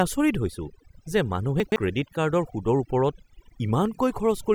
আচৰিত হৈছোঁ যে মানুহে ক্ৰেডিট কাৰ্ডৰ সুতৰ ওপৰত ইমানকৈ খৰচ